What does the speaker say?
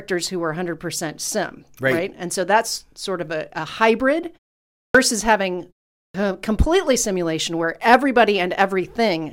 characters who were 100% sim, right? right? And so that's sort of a, a hybrid versus having completely simulation where everybody and everything